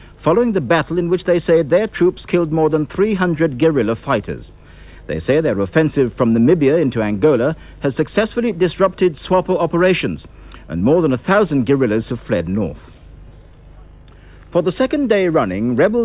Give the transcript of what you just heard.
following the battle in which they say their troops killed more than 300 guerrilla fighters. They say their offensive from Namibia into Angola has successfully disrupted SWAPO operations, and more than a thousand guerrillas have fled north. For the second day running, rebel